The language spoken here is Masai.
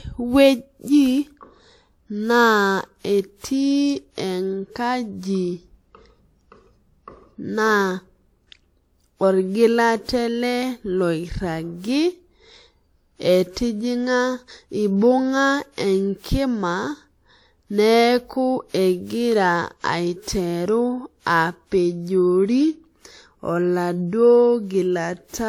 tenewueji elnaabetii enkaji na orgilata eleboiragibeibinga enkima neakubegira aitwru apejori oladuo gilata